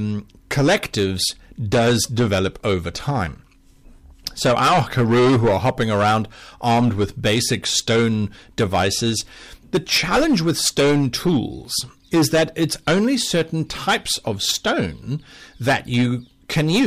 collectives does develop over time. So our Karoo, who are hopping around armed with basic stone devices, the challenge with stone tools is that it's only certain types of stone that you can